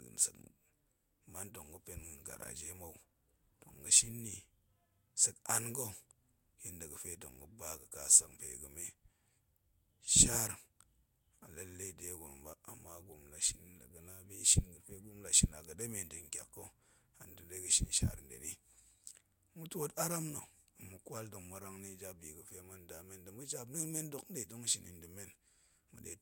nɗa̱a̱n sek muk, man tong ga̱pen nɗa̱a̱n garaje mou, tong ga̱ ni sek an ga̱, yenda ga̱fe tong ga̱ ba ga̱ kasak nda̱a̱n pe ga̱ ga̱me, shaar a leile de gurum ba, ama gurum la shin, la ga̱na bishin gape gurum lashin a ga̱ɗemen ta̱ ntyak ga̱ anita̱ ɗega̱ shin shaar yi nda̱ ni, ma̱twoot aram nna̱, ma̱kwal tong ma̱ rangnie jabbi ga̱te ma̱nda men nda̱ ma̱japna̱a̱n men duk nɗe tong shin yi nda̱ men ma̱nɗe